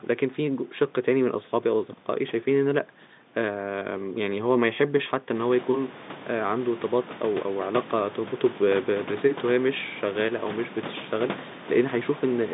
لكن في جو- شق تاني من اصحابي او اصدقائي شايفين ان لا آم، يعني هو ما يحبش حتى ان هو يكون آه، عنده ارتباط او او علاقه تربطه ب... ب... بست وهي مش شغاله او مش بتشتغل لان هيشوف ان